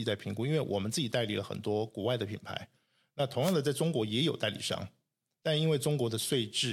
在评估，因为我们自己代理了很多国外的品牌。那同样的，在中国也有代理商，但因为中国的税制